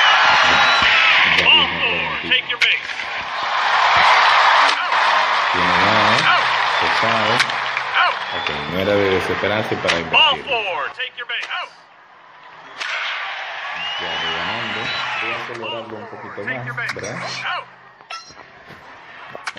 Tiene nada, pesado. Ok, no era de desesperarse para invertir. Ya voy ganando. Voy a acelerarlo un poquito más, ¿verdad? en